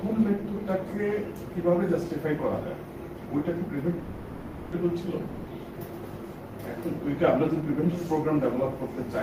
মৃত্যুটাকে কিভাবে জাস্টিফাই করা ওইটা কি ছিল ওইটা প্রোগ্রাম ডেভেলপ করতে চাই